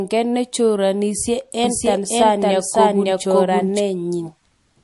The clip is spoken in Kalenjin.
nechoranishe en tanzania kopun choranenyin.